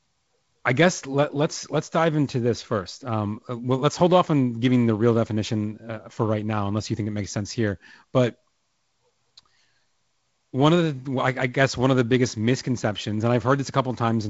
I guess let, us let's, let's dive into this first. Um, uh, well, let's hold off on giving the real definition uh, for right now, unless you think it makes sense here. But one of the, I, I guess, one of the biggest misconceptions, and I've heard this a couple of times in